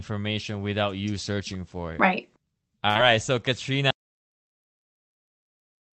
information without you searching for it. Right. All right. So Katrina,